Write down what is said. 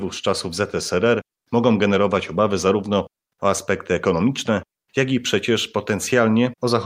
z czasów ZSRR mogą generować obawy zarówno o aspekty ekonomiczne, jak i przecież potencjalnie o